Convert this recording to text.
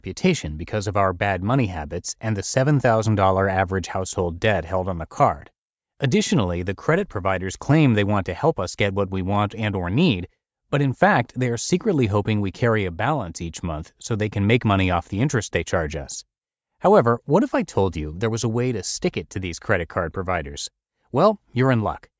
reputation because of our bad money habits and the $7,000 average household debt held on the card. Additionally, the credit providers claim they want to help us get what we want and or need, but in fact, they are secretly hoping we carry a balance each month so they can make money off the interest they charge us. However, what if I told you there was a way to stick it to these credit card providers? Well, you're in luck.